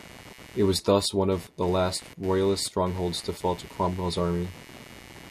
It was thus one of the last Royalist strongholds to fall to Cromwell's army.